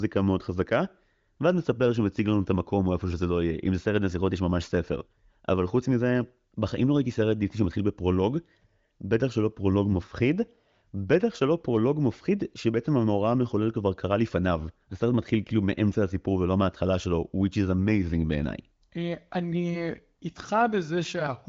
מאוד חזקה. ואז נספר שמציג לנו את המקום או איפה שזה לא יהיה. אם זה סרט נסיכות יש ממש ספר. אבל חוץ מזה, בחיים לא ראיתי סרט דיסטי שמתחיל בפרולוג, בטח שלא פרולוג מפחיד, בטח שלא פרולוג מפחיד שבעצם המאורע המחולל כבר קרה לפניו. הסרט מתחיל כאילו מאמצע הסיפור ולא מההתחלה שלו, which is amazing בעיניי. אה, אני איתך בזה שההוק